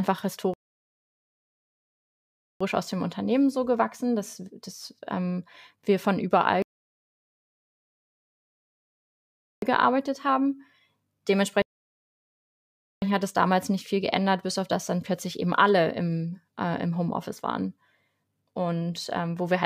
einfach historisch aus dem Unternehmen so gewachsen, dass, dass ähm, wir von überall gearbeitet haben. Dementsprechend hat es damals nicht viel geändert, bis auf das dann plötzlich eben alle im, äh, im Homeoffice waren. Und ähm, wo wir